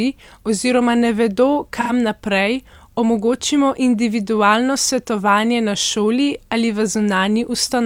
oziroma ne vedo, kam naprej, omogočimo individualno svetovanje na šoli ali v zunanji